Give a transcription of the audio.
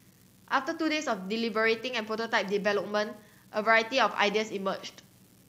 after two days of deliberating and prototype development a variety of ideas emerged